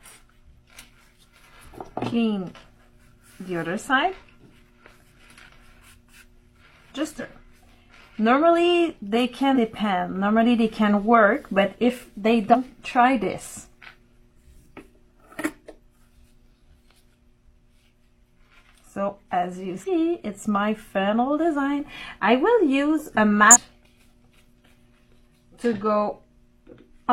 Clean the other side just sure. Normally they can depend, normally they can work, but if they don't, try this. So as you see, it's my final design. I will use a matte to go